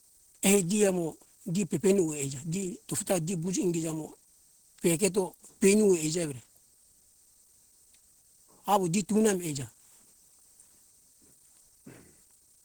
Egi amo gi pepemu eija gi tofo ta gi buji ingiza mo pegeto penue eija evira awo di tuna mi eija